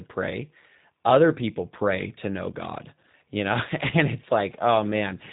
pray, other people pray to know God you know and it's like oh man